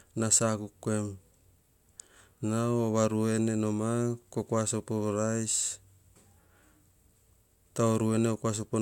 Nas akuk em. Nao eve arene kokoa sopo rice. Taoruene kokua sopo